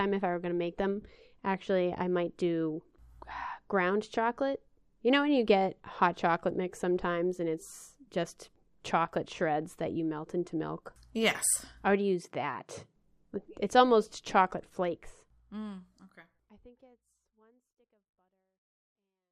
time if I were going to make them, actually I might do uh, ground chocolate. You know when you get hot chocolate mix sometimes and it's just chocolate shreds that you melt into milk? Yes. I would use that it's almost chocolate flakes. Mm, okay. I think it's one stick of butter and